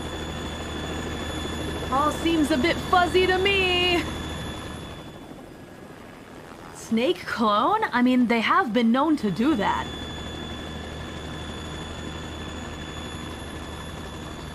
All seems a bit fuzzy to me. Snake clone? I mean, they have been known to do that.